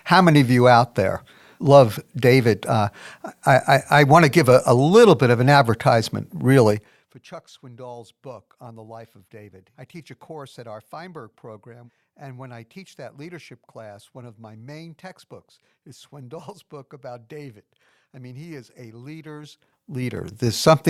how many of you out there love David. Uh, I, I, I want to give a, a, little bit of an advertisement, really, for Chuck Swindoll's book on the life of David. I teach a course at our Feinberg program, and when I teach that leadership class, one of my main textbooks is Swindoll's book about David. I mean, he is a leader's leader. There's something,